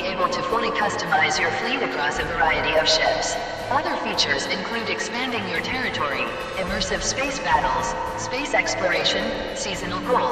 able to fully customize your fleet across a variety of ships. Other features include expanding your territory, immersive space battles, space exploration, seasonal goals,